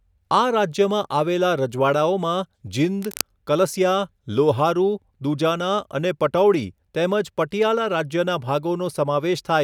આ રાજ્યમાં આવેલા રજવાડાઓમાં જીંદ, કલસિયા, લોહારુ, દુજાના અને પટૌડી તેમજ પટિયાલા રાજ્યના ભાગોનો સમાવેશ થાય